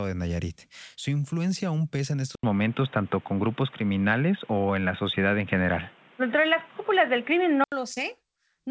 de Nayarit? ¿Su influencia aún pesa en estos momentos tanto con grupos criminales o en la sociedad en general? Dentro de las cúpulas del crimen no lo sé.